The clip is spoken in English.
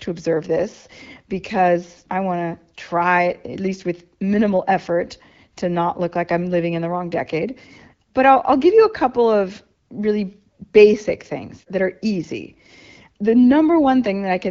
to observe this because I want to try, at least with minimal effort, to not look like I'm living in the wrong decade. But I'll, I'll give you a couple of really basic things that are easy. The number one thing that I can